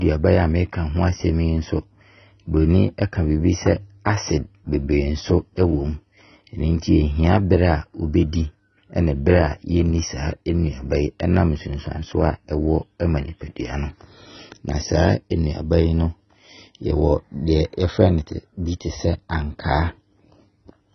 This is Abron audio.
aduaba yi a meka ho asem yi nso broni ɛka biribi sɛ acid, bebree nso ɛwɔ mu. Ɛno nti ɛhia berɛ a wobɛdi ɛne berɛ a yɛnni saa nnuaba yi ɛnam nsunsuansoɔ a ɛwɔ ɛma nipadua no. Na saa nnuaba yi no yɛwɔ deɛ yɛfrɛ no, bi te sɛ ankaa.